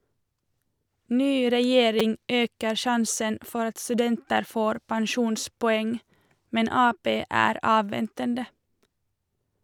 Ny regjering øker sjansen for at studenter får pensjonspoeng, men Ap er avventende.